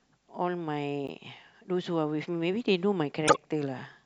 all my those who are with maybe they know my character lah